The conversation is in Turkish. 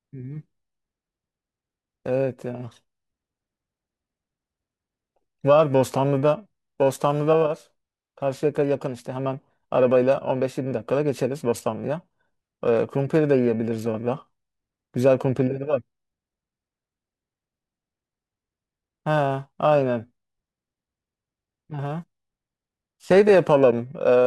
Hı hı. Evet ya. Var Bostanlı'da. Bostanlı'da var. Karşıyaka yakın işte hemen arabayla 15-20 dakikada geçeriz Bostanlı'ya. Ee, kumpiri de yiyebiliriz orada. Güzel kumpirleri var. He, aynen. Aha. Şey de yapalım.